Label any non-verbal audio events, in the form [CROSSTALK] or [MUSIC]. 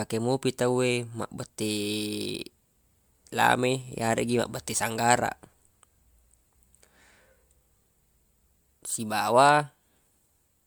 mopi tawwe mabbette lame yareggi mabbette sanggaraq [NOISE] sibawa